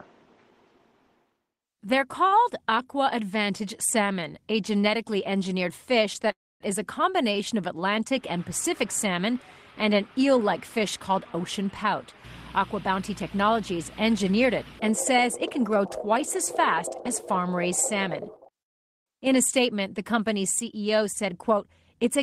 They're called AquAdvantage salmon, a genetically engineered fish that is a combination of Atlantic and Pacific salmon and an eel like fish called ocean pout. AquaBounty Technologies engineered it and says it can grow twice as fast as farm raised salmon. In a statement, the company's CEO said, quote, it's a